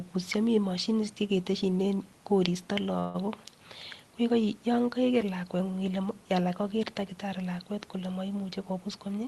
kopusio siketeshine koristo lagok.yo. keker lakweng'ung ile maipusi komie anan koker takitari lakwet kole maimuchei kopus komie,